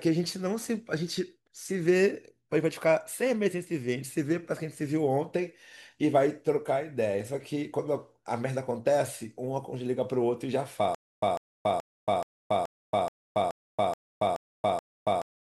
que a gente não se. A gente se vê. A gente vai ficar 100 meses sem se ver. A gente se vê, parece que a gente se viu ontem e vai trocar ideia. Só que quando a, a merda acontece, um liga pro outro e já fala.